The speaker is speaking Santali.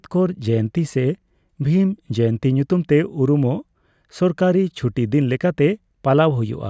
ᱡᱚᱭᱚᱱᱛᱤ ᱥᱮ ᱵᱷᱤᱢ ᱡᱚᱭᱚᱱᱛᱤ ᱧᱩᱛᱩᱢᱛᱮ ᱩᱨᱩᱢᱚᱜ ᱥᱚᱨᱠᱟᱨᱤ ᱪᱷᱩᱴᱤ ᱫᱤᱱ ᱞᱮᱠᱟᱛᱮ ᱯᱟᱞᱟᱣ ᱦᱩᱭᱩᱜᱼᱟ